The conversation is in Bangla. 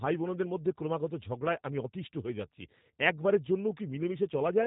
ভাইবোনদের মধ্যে ক্রমাগত ঝগড়ায় আমি অতীষ্ঠ হয়ে যাচ্ছি। একবারের জন্যও কি মিলেমিশে চলা যায়